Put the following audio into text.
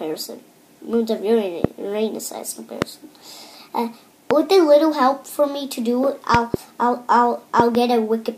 comparison moons of Uranus size comparison. Uh, with a little help for me to do it, I'll I'll I'll I'll get a